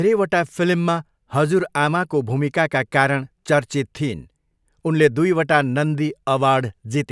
धेरैवटा फिल्ममा हजुरआमाको भूमिकाका कारण चर्चित थिइन्। उनले दुईवटा नन्दी अवार्ड जितिन्।